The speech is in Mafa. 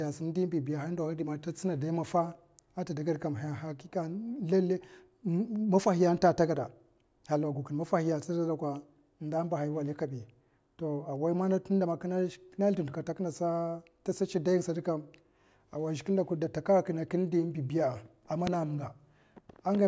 a simandi bibiya'a man ta sina dai maffa a tadaged kam ha hakika lalle maffahiyanta a tagada halaw gwakun maffahiya satada inda mbahaiya wali kabi to a wai ma tunda mana kina shik kina sldindakata kinasa tsin daiga satakam a wai zhikle dakwa dakahakina a kin indi bibiya a mama amana minga a ngeme